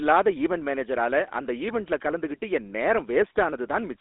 Event மேனேஜறால அந்த ஈவெண்ட்ல கலந்துகிட்டு என் நேரம் வேஸ்டானது தான் மிச்சம்.